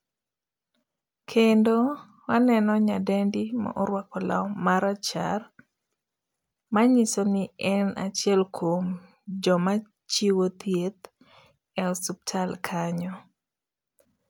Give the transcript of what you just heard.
kendo aneno nyadendi ma orwako lau marachar, manyiso ni en achiel kuom joma chiwo thieth e osuptal kanyo,